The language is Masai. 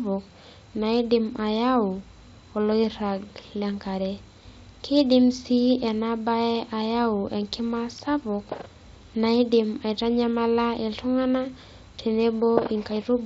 sapuk naidim ayau oloirrag lenkare kidim sii ena baye ayau enkima sapuk naidim aitanyamala iltung'anak tenebo inkaitubulu